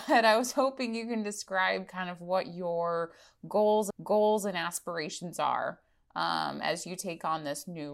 but I was hoping you can describe kind of what your goals and aspirations are um, as you take on this new